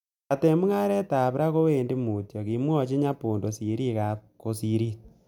'Kobaten mungaret ab raa kowendi mutyo,''Kimwoche Nyabondo sirig ab koserit.